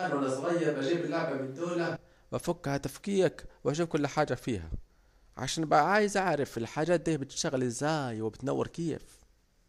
زمان وانا صغير بجيب اللعبة من دولة وافكها تفكيك واجيب كل حاجة فيها عشان بعايز اعرف الحاجات دي بتشتغل ازاي وبتنور كيف